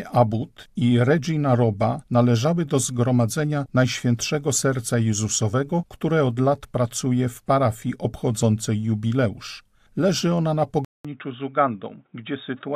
Abbott i Regina Roba należały do zgromadzenia Najświętszego Najświętszego Serca Jezusowego, które od lat pracuje w parafii obchodzącej jubileusz. Leży ona na pograniczu z Ugandą, gdzie sytuacja